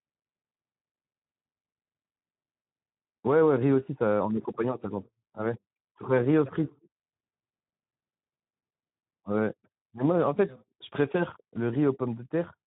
ouais, ouais, riz aussi, ça, en accompagnant, ça compte. Ah ouais. Tu ferais riz aux frites? Ouais. Mais moi, en fait, je préfère le riz aux pommes de terre,